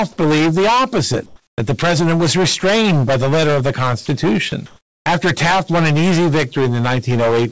believed the opposite that the president was restrained by the letter of the Constitution. After Taft won an easy victory in the 1908